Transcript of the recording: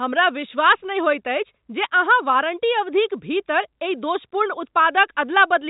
हमरा विश्वास नहि होइत अछि जे अहाँ वारण्टी अवधिक भीतर एहि दोषपूर्ण उत्पादक अदला बदली